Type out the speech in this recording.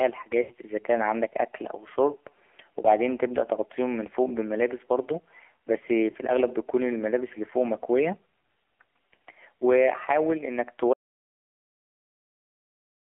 الحاجات إذا كان عندك أكل أو شرب وبعدين تبدأ تغطيهم من فوق بملابس برضه بس في الأغلب بتكون الملابس اللي فوق مكويه وحاول إنك توسع